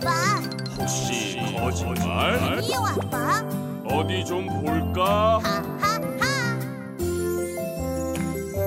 아빠 혹시 거짓말? 아니요 아빠 어디 좀 볼까? 하하하